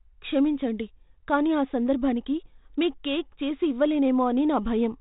క్షమించండి, కానీ ఆ సందర్భానికి మీ కేక్ చేసి ఇవ్వలేనేమో అని నా భయం.